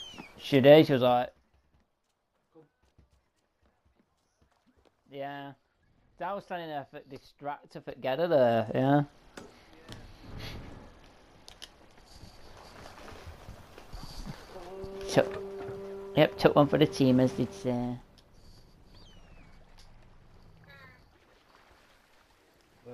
She did. She was like. Cool. Yeah. That was standing there, distract if for get there, yeah. Took, yep, took one for the team as did say.